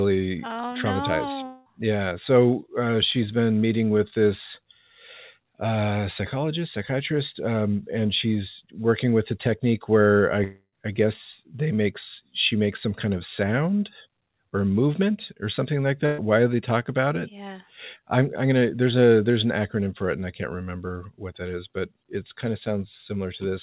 really oh, traumatized. Yeah. So uh, she's been meeting with this uh, psychologist, psychiatrist, um, and she's working with a technique where I, I guess they makes she makes some kind of sound or movement or something like that. Why do they talk about it? Yeah. I'm, I'm gonna there's a there's an acronym for it and I can't remember what that is, but it's kind of sounds similar to mm. this